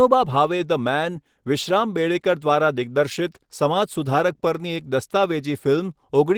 Vinoba Bhave, the man, Vishram Bedekar દ્વારા દિગ્દર્શિત સમાજ સુધારક પરની એક દસ્તાવેજી ફિલ્મ